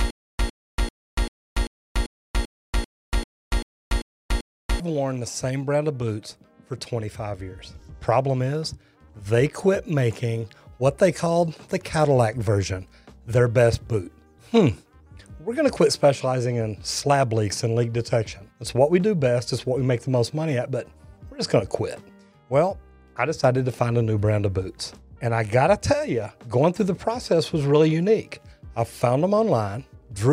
worn the same brand of boots for 25 years. Problem is, they quit making what they called the Cadillac version, their best boot. Hmm. We're going to quit specializing in slab leaks and leak detection. It's what we do best, it's what we make the most money at, but we're just going to quit. Well, I decided to find a new brand of boots. And I got to tell you, going through the process was really unique. I found them online,